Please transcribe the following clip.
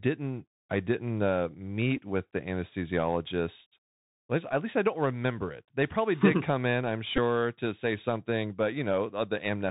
didn't i didn't uh, meet with the anesthesiologist at least I don't remember it. They probably did come in, I'm sure, to say something, but you know, the amnestic